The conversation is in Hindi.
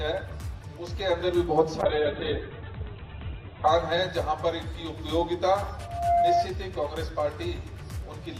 है उसके अंदर भी बहुत सारे ऐसे स्थान हैं जहां पर इनकी उपयोगिता निश्चित ही कांग्रेस पार्टी उनकी